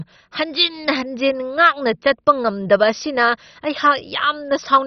ꯍꯟꯖꯤꯟ ꯍꯟꯖꯤꯟ ꯉꯥꯛꯅ ꯆꯠꯄ ꯉꯝꯗꯕ ꯑꯁꯤꯅ ꯑꯩꯍꯥꯛ ꯌꯥꯝꯅ